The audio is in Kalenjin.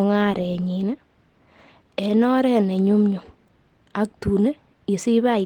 mung'arenyin en oret ne nyumnyum aktun yesich faida